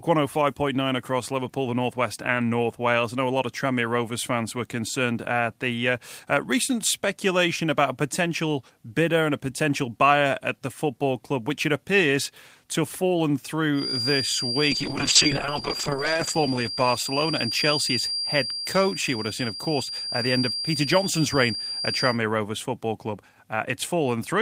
105.9 across Liverpool, the Northwest, and North Wales. I know a lot of Tranmere Rovers fans were concerned at the uh, uh, recent speculation about a potential bidder and a potential buyer at the football club, which it appears to have fallen through this week. It would have seen Albert Ferrer, formerly of Barcelona and Chelsea's head coach. He would have seen, of course, at the end of Peter Johnson's reign at Tranmere Rovers Football Club uh, it's fallen through.